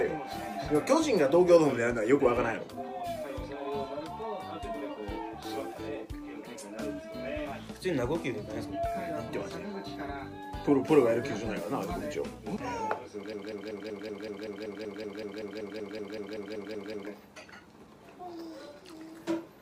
るよ巨人が東京ドームでやるのはよく分からないよ通に名護球じゃないですか行ってましたプロプロがやる球じゃないかな一応